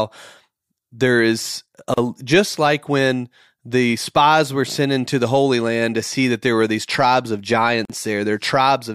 there is a, just like when the spies were sent into the Holy Land to see that there were these tribes of giants there. They're tribes of